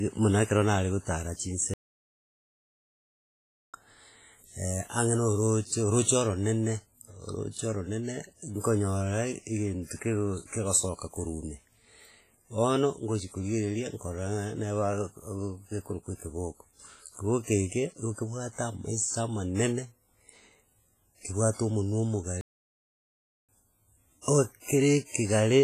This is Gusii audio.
ge muna ekero naregotara chinsemo ang'e na oroche oroche oronene roche oronene, nkonyorae egento kego kegosoka korwa ime. Bono, ngochikorigereria nkorora ng'a na bagok egoogok gekorokwa ekebogo. Keboko eke igo kebwate amaiso amanene, kebwate omonu omogare, oe kere ekegare